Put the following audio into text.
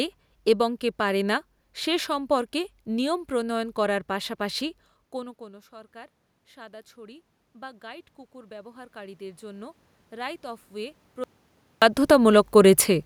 এবং কে পারে না সে সম্পর্কে নিয়ম প্রণয়ন করার পাশাপাশি, কোনও কোনও সরকার সাদা ছড়ি বা গাইড কুকুর ব্যবহারকারীদের জন্য রাইত অফ ওয়ে প্রদান বাধ্যতামূলক করেছে।